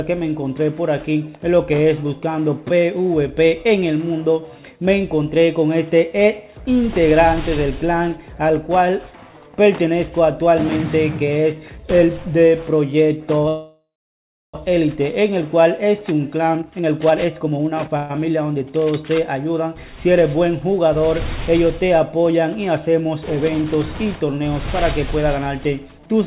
que me encontré por aquí, en lo que es buscando PvP en el mundo, me encontré con este ex integrante del clan al cual pertenezco actualmente, que es el de Proyecto Élite, en el cual es un clan, en el cual es como una familia donde todos te ayudan. Si eres buen jugador, ellos te apoyan y hacemos eventos y torneos para que pueda ganarte tus